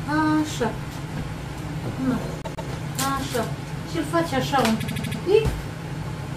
așa, nu, așa. Și îl faci așa un pic.